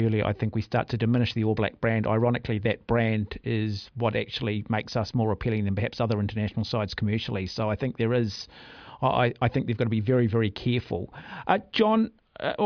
earlier, I think we start to diminish the All Black brand. Ironically, that brand is what actually makes us more appealing than perhaps other international sides commercially. So I think there is, I, I think they've got to be very, very careful. Uh, John, uh,